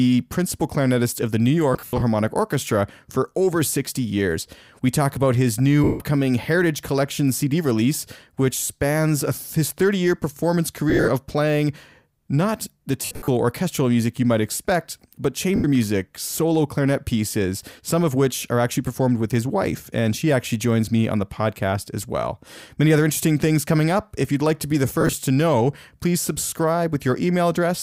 the principal clarinetist of the New York Philharmonic Orchestra for over 60 years. We talk about his new upcoming Heritage Collection CD release, which spans th- his 30 year performance career of playing not the typical orchestral music you might expect, but chamber music, solo clarinet pieces, some of which are actually performed with his wife, and she actually joins me on the podcast as well. Many other interesting things coming up. If you'd like to be the first to know, please subscribe with your email address